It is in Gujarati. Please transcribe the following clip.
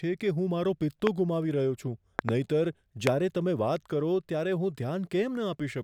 છે કે હું મારો પિત્તો ગુમાવી રહ્યો છું, નહીંતર, જ્યારે તમે વાત કરો ત્યારે હું ધ્યાન કેમ ન આપી